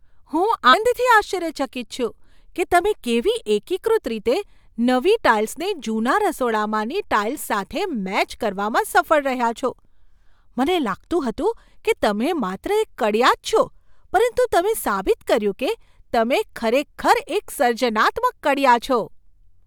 હું આનંદથી આશ્ચર્યચકિત છું કે તમે કેવી એકીકૃત રીતે નવી ટાઇલ્સને જૂના રસોડામાંની ટાઇલ્સ સાથે મેચ કરવામાં સફળ રહ્યા છો. મને લાગતું હતું કે તમે માત્ર એક કડિયા જ છો પરંતુ તમે સાબિત કર્યું કે તમે ખરેખર એક સર્જનાત્મક કડિયા છો.